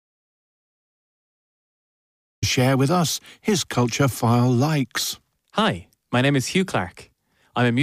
share with us his Culture File likes. Hi, my name is Hugh Clark. I'm a